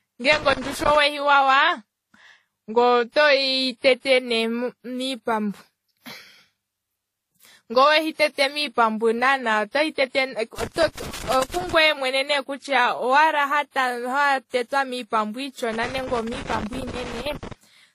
ngweye otohi tete ne miipambu, ngele owehi tete miipambu ne, oku ngwee mwene kutya owaala ha- ha tetwa miipambu iitshona nenge iipambu iinene,